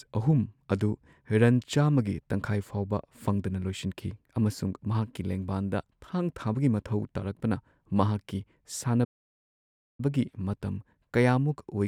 ꯑꯍꯨꯝ ꯑꯗꯨ ꯔꯟ ꯆꯥꯝꯃꯒꯤ ꯇꯪꯈꯥꯏ ꯐꯥꯎꯕ ꯐꯪꯗꯅ ꯂꯣꯏꯁꯤꯟꯈꯤ, ꯑꯃꯁꯨꯡ ꯃꯍꯥꯛꯀꯤ ꯂꯦꯡꯕꯥꯟꯗ ꯊꯥꯡ ꯊꯥꯕꯒꯤ ꯃꯊꯧ ꯇꯥꯔꯛꯄꯅ ꯃꯍꯥꯛꯀꯤ ꯁꯥꯅꯕꯒꯤ ꯃꯇꯝ ꯀꯌꯥꯃꯨꯛ